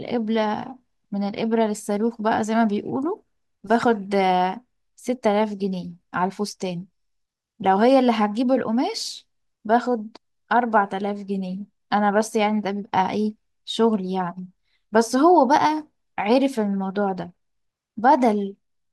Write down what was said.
الإبرة من الإبرة للصاروخ بقى زي ما بيقولوا باخد آه، ستة آلاف جنيه على الفستان لو هي اللي هتجيب القماش باخد أربع آلاف جنيه أنا بس يعني ده بيبقى إيه شغل يعني بس هو بقى عرف الموضوع ده بدل